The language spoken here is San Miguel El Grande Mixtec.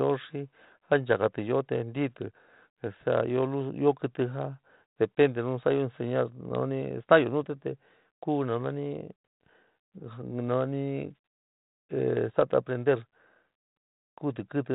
yoo xii jenchatate yo te ñintite ñasa yo sat ñi pero ño ñoo lusu ño ñiti jaa depende nu sa´ayo señal te staayo nuti te kuu na nii, te sa´ate aprender kuutí kítí